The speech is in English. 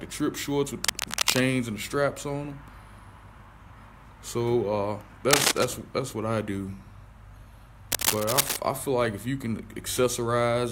the Tripp shorts with the chains and the straps on them. So uh, that's that's that's what I do. But I, I feel like if you can accessorize